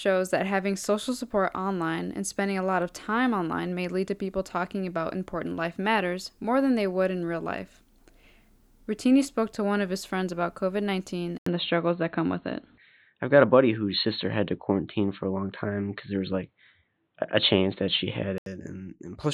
shows that having social support online and spending a lot of time online may lead to people talking about important life matters more than they would in real life. Martini spoke to one of his friends about COVID 19 and the struggles that come with it. I've got a buddy whose sister had to quarantine for a long time because there was like a chance that she had it, and, and plus